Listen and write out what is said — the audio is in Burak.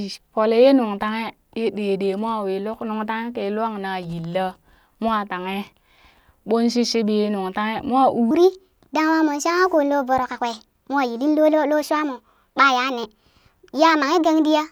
fole yee nuŋ tanghe yee ɗee ɗee mwa wii luk nuŋ tanghe ki lwan na yilla moo tanghe ɓoon shii shiiɓi yee nuŋ tanghe mwa uri danwaa moon shankakoo loo voro kwee moo yilin loo loo shwaa moo baa yaa ne ya manghe gandiya